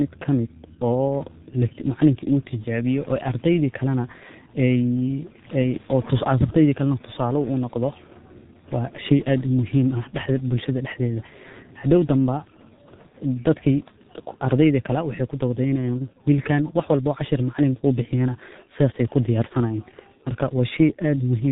mid ka mida oo la macalinka u tijaabiyo ardaydii kallana ayee ay oo ardaydi kallana tusaalo uu noqdo waa shi aad muhiim ah dhaxda bulshada dhexdeeda. Hadho danba dadkii ardaydi kala waxaa ku dogday inaan wilkaan wax walbo cashar macalinka uu bixiyaan saas ay ku diyaarsanaayn. Marka waa shi aad muhiim